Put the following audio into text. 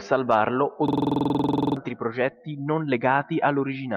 salvarlo od altri progetti non legati all'originale.